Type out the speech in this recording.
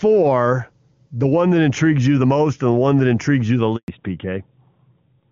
four, the one that intrigues you the most and the one that intrigues you the least, PK.